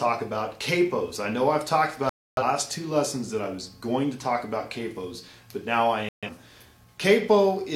talk about capos. I know I've talked about last two lessons that I was going to talk about capos, but now I am capo